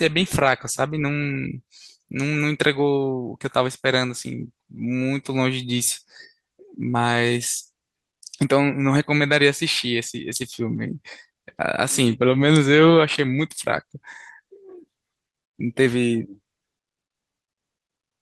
bem fraca, sabe? Não, não, não entregou o que eu tava esperando, assim, muito longe disso. Mas, então, não recomendaria assistir esse, esse filme. A- Assim, pelo menos eu achei muito fraco. Teve